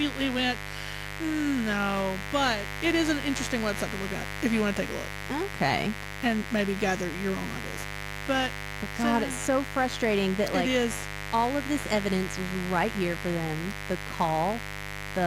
immediately went, mm, no, but it is an interesting website to look at if you want to take a look. Okay. And maybe gather your own ideas. But, but God, so, it's so frustrating that, like, it is. all of this evidence was right here for them the call,